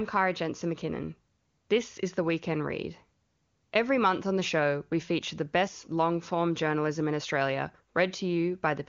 Kara Jensen McKinnon. This is The Weekend Read. Every month on the show, we feature the best long form journalism in Australia, read to you by the